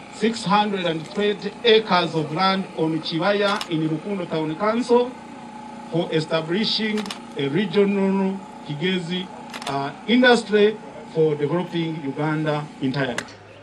630 acres of land on Kibaaya in Rukundo Town Council for establishing a regional Kigezi uh, industry for developing Uganda entirely.